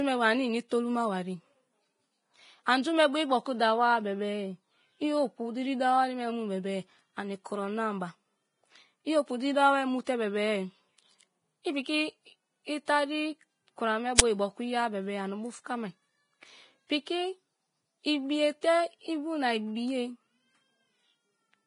me bu anie ini ' i toluma ba rie. Anju me bu i ibioku dawa-a bebe i opu diri dawa wari me mu bebe ani k'ro lam ' ba, i opu diri wari me mute bebe ipiki i tari kura me bu ibioku ye-a bebe ani buf' kama'i piki ibiye te i bu na ibiye